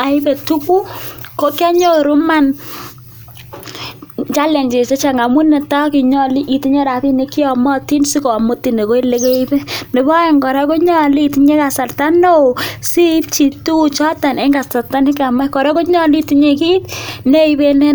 oibee tukuk ko kionyoru imaan challenges chechang amun netaa kokinyolu itinye rabinik cheyomotin sikomutin akoii elekeibe, nebo oeng koraa ko nyolu itinye kasarta neoo siibchi tukuchoton en kasarta nekamach kora konyolu itinye kiit neiben inendet